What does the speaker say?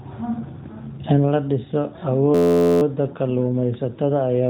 In la dhiso awoodda kalluumaysatada ayaa